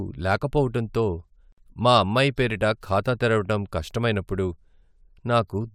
లేకపోవటంతో మా అమ్మాయి పేరిట ఖాతా తెరవడం కష్టమైనప్పుడు నాకు